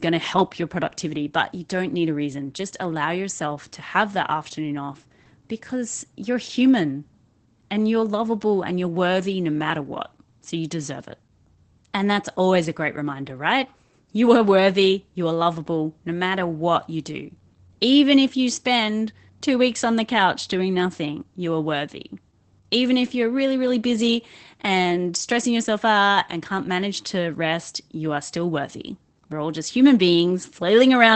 going to help your productivity, but you don't need a reason. Just allow yourself to have that afternoon off because you're human and you're lovable and you're worthy no matter what. So you deserve it. And that's always a great reminder, right? You are worthy, you are lovable no matter what you do. Even if you spend two weeks on the couch doing nothing, you are worthy. Even if you're really, really busy and stressing yourself out and can't manage to rest, you are still worthy. We're all just human beings flailing around